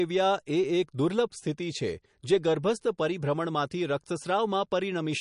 previa એ એક દુર્લભ સ્થિતિ છે જે ગર્ભસ્થ પરિભ્રમણમાંથી રક્તસ્રાવમાં પરિણમી